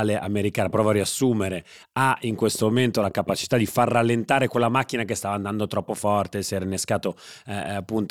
americana, provo a riassumere, ha in questo momento la capacità di far rallentare quella macchina che stava andando troppo forte, si era innescato eh, eh appunto